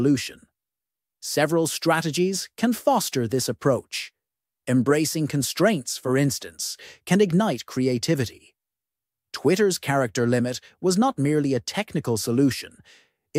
resolution. Several strategies can foster this approach. Embracing constraints, for instance, can ignite creativity. Twitter's character limit was not merely a technical solution.